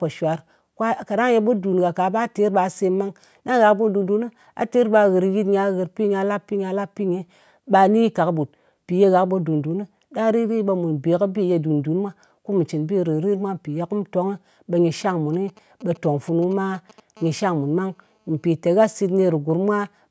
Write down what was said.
pò shwar. Kwa, kaɗang ye ɓut dun gha ka, ɓa ter ɓa sem ɓang. Ɗang gha kɨ ɓut ɗùn-dunɨ, a ter ɓa ghɨr yɨt nyɨ, gha ghɨr pi nyɨ, gha lap pi nyɨ, gha lap pi nyɨ, ɓa ni ka kɨɓut. Mpì ye gha kɨ ɓut dùn-dunɨ. Ɗa rit ɗɨ, ɓe mù bè kɨ bi ye dùn-dun mwa, kù mu cɨn bi ye ri-rit mwa, mpì ye kum tongnɨ ɓe nyɨ shang muni, ɓe tòng funu ma, nyɨ shang mùn ɓang. Mpì te, gha sit ner kɨ gurm mwa,